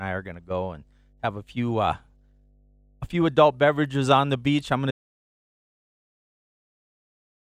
I are going to go and have a few uh, a few adult beverages on the beach. I'm going